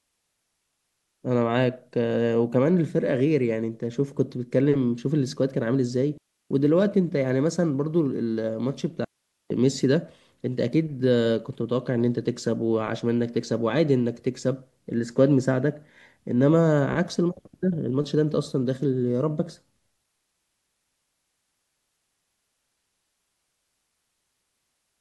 انا معاك آه، وكمان الفرقه غير يعني انت شوف كنت بتكلم شوف السكواد كان عامل ازاي ودلوقتي انت يعني مثلا برضو الماتش بتاع ميسي ده انت اكيد آه، كنت متوقع ان انت تكسب وعشان انك تكسب وعادي انك تكسب السكواد مساعدك انما عكس الماتش ده الماتش ده انت اصلا داخل يا رب اكسب